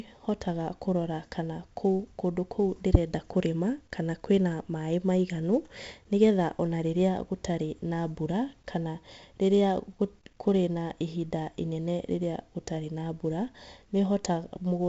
hotaga kũrora kana kũndũ kou ndĩrenda kũrĩma kana kwĩna maĩ maiganu nĩgetha ona rĩrĩa gũtarĩ na mbura, kana rĩrĩa kũrĩ na ihinda inene rĩrĩa gũtarĩ na mbura, mũgũnda